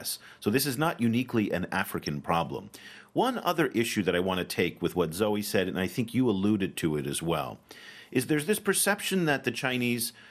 So this is not uniquely an African problem. One other issue that I want to take with what Zoe said, and I think you alluded to it as well, is there's this perception that the Chinese